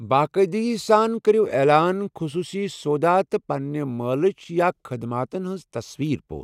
باقٲعِدگی سان کٔرِو اعلان، خٔصوٗصی سودا، تہٕ پنٛنہِ مالٕچ یا خٕدماتٕن ہنز تصویٖرِ